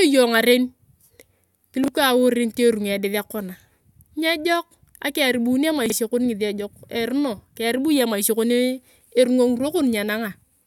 iyong ngaren kuliko aur niti ediseak kona nyejok akiyaribuni emaisha kon ngesi eruno kiyaribu iyong emaisha kon eringa ngirwa kon nienanga.